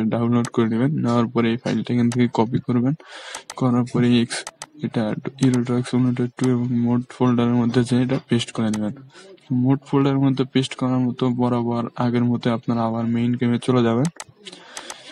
download করে নেবেন নেওয়ার পরে এই ফাইলটা এখান থেকে কপি করবেন করার পরে এটা ইরোড্রক্স ইউনিটেড টু এবং মোড ফোল্ডারের মধ্যে যে এটা পেস্ট করে নেবেন মোড ফোল্ডারের মধ্যে পেস্ট করার মতো বরাবর আগের মতো আপনারা আবার মেইন গেমে চলে যাবেন